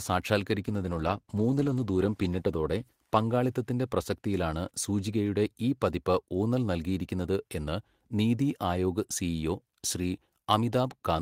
സാക്ഷാൽക്കരിക്കുന്നതിനുള്ള മൂന്നിലൊന്ന് ദൂരം പിന്നിട്ടതോടെ പങ്കാളിത്തത്തിന്റെ പ്രസക്തിയിലാണ് സൂചികയുടെ ഈ പതിപ്പ് ഊന്നൽ നൽകിയിരിക്കുന്നത് എന്ന് നീതി ആയോഗ് സിഈഒ ശ്രീ അമിതാഭ് കാന്ത്